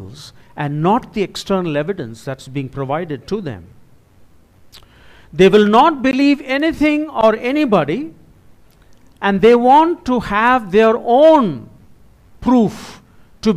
and not the external evidence that's being provided to them. They will not believe anything or anybody, and they want to have their own proof to